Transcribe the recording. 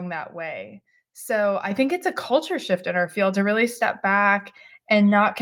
that way. So I think it's a culture shift in our field to really step back and not